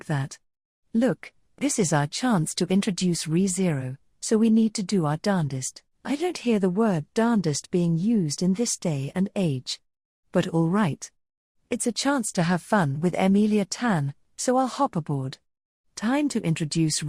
that. Look, this is our chance to introduce ReZero, so we need to do our darndest. I don't hear the word darndest being used in this day and age. But all right. It's a chance to have fun with Emilia Tan, so I'll hop aboard. Time to introduce